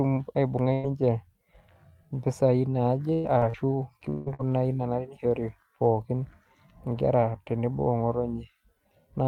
aibunga ninche impisai naaje arashu kiwango naai nanare nishori pookin inkera tenebo ongotonye, naa